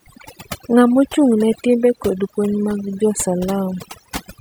Ma ochung�ne timbe kod puonj mag Jo-Salam.